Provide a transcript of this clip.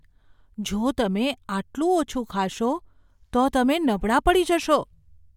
જો તમે આટલું ઓછું ખાશો, તો તમે નબળાં પડી જશો.